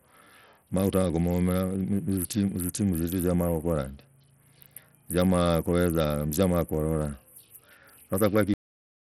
mala gutaga gumuomela etzitimu tzizio tzio omala okala ndi ziamagikurura sasa kwakaikaja